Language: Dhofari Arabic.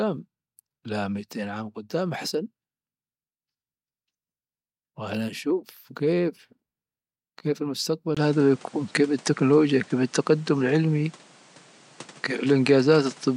لا ميتين عام قدام أحسن. بغينا نشوف كيف كيف المستقبل هذا بيكون كيف التكنولوجيا كيف التقدم العلمي كيف الانجازات الطبية